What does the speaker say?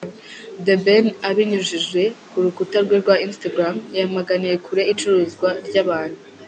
The Ben abinyujije ku rukuta rwe rwa Instagram yamaganiye kure icuruzwa ry'abantu.